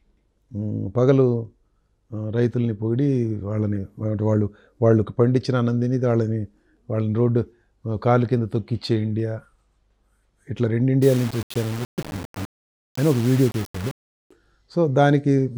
పగలు రైతుల్ని పొగిడి వాళ్ళని వాళ్ళు వాళ్ళకి పండించిన అనందిని వాళ్ళని వాళ్ళని రోడ్డు కాలు కింద తొక్కిచ్చే ఇండియా ఇట్లా రెండు ఇండియాల నుంచి వచ్చానని చెప్పి ఆయన ఒక వీడియో చేశాడు సో దానికి